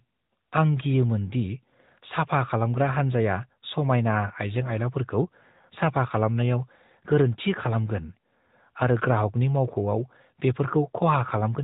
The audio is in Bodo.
आं गियोमोन दि साफा खालामग्रा हानजाया समायना आइजें-आइलाफोरखौ साफा खालामनायाव गोरोन्थि खालामगोन आरो ग्राहगनि मावख'आव बेफोरखौ खहा खालामगोन